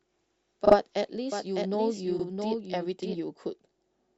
but at least you'll know you did everything you could